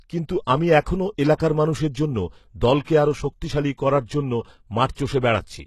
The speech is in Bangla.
কিনতু আমি এখনও এলাকার মানুষের জন্য, দলকে আরও শক্তিশালী করার জন্য মাঠ চষে বেড়াচ্ছি